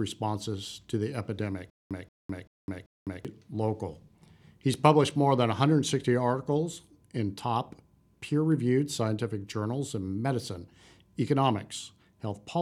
responses to the epidemic state, local. He's published more than 160 articles in top peer reviewed scientific journals in medicine, economics, health